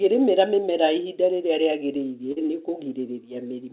ũngĩrĩmĩra mĩmera ihinda rĩrĩa rĩagĩrĩire nĩũkũrigĩrĩria mĩrimũ.